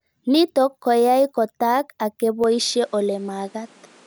Nitok koyae kotak ak keboishe ole magat